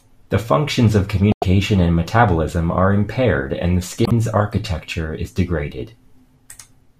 The functions of communication and metabolism are impaired and the skin's architecture is degraded.